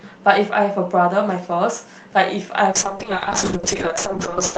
but if I have a brother my first like if I have something I'll ask him to take like some girl